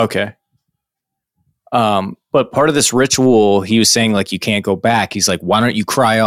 Okay. Um, but part of this ritual, he was saying like you can't go back. He's like, why don't you cry